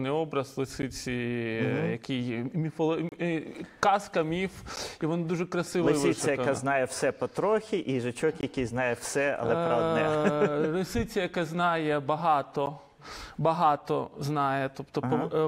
образ лисиці, угу. який міфолог казка, міф, і воно дуже красиво. Лисиця, яка знає все потрохи, і жичок, який знає все, але про е, одне. Лисиця, яка знає багато. Багато знає, тобто ага. Е,